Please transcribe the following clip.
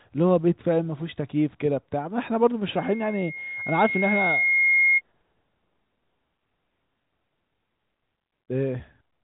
اللي هو بيت فاهم ما فيهوش تكييف كده بتاع ما احنا برضو مش رايحين يعني انا عارف ان احنا إيه